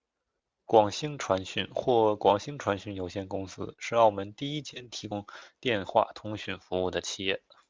广星传讯或广星传讯有限公司是澳门第一间提供电话通讯服务的企业。